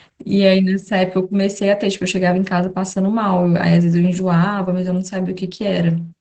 E aí nessa época eu comecei a ter, tipo, eu chegava em casa passando mal. Eu- Aí às vezes eu enjoava, mas eu não sabia o que que era.